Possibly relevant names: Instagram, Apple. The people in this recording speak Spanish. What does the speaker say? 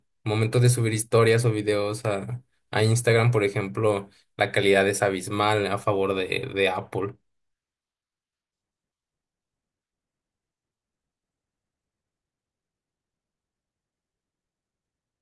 momento de subir historias o videos a, a Instagram, por ejemplo, la calidad es abismal a favor de, de Apple.